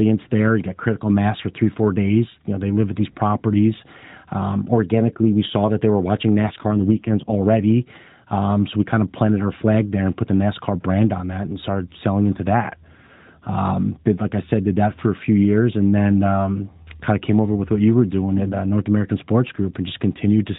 audience there you got critical mass for three four days you know they live at these properties um, organically we saw that they were watching nascar on the weekends already um, so we kind of planted our flag there and put the nascar brand on that and started selling into that um, did like i said did that for a few years and then um, kind of came over with what you were doing at uh, north american sports group and just continued to